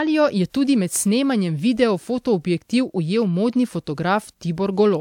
je tudi med snemanjem videa v fotoobjektiv ujel modni fotograf Tibor Golob.